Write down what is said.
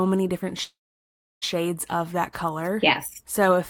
many different shades of that color. Yes. So if